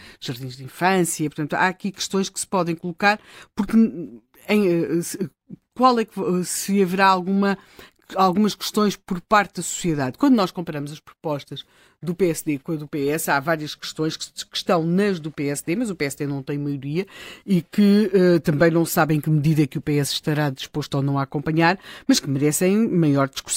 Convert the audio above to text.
jardins de infância. Portanto, há aqui questões que se podem colocar, porque em, eh, qual é que se haverá alguma algumas questões por parte da sociedade. Quando nós comparamos as propostas do PSD com a do PS. Há várias questões que, que estão nas do PSD, mas o PSD não tem maioria e que uh, também não sabem que medida é que o PS estará disposto ou não a acompanhar, mas que merecem maior